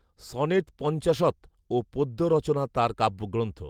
‘sonnet পঞ্চাশৎ’ ও পদ্য রচনা তাঁর কাব্যগ্রন্থ